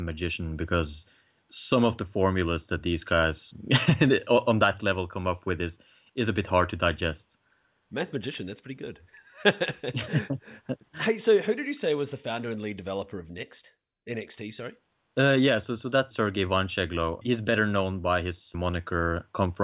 mathematician, because some of the formulas that these guys on that level come up with is is a bit hard to digest. Mathematician, that's pretty good. hey, so who did you say was the founder and lead developer of Next? NXT, sorry. Uh, yeah, so so that's Sergey Ivancheglo. He's better known by his moniker "Come from